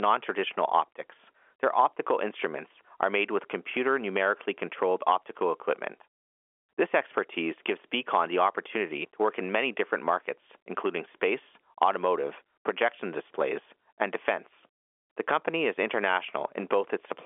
non traditional optics. Their optical instruments are made with computer numerically controlled optical equipment. This expertise gives Beacon the opportunity to work in many different markets, including space, automotive, projection displays, and defense. The company is international in both its supply